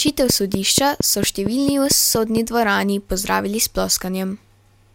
Odločitev sodišča so številni v sodni dvorani pozdravili s ploskanjem.